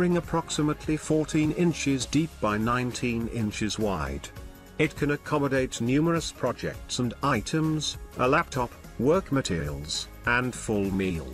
approximately 14 inches deep by 19 inches wide. It can accommodate numerous projects and items, a laptop, work materials, and full meals.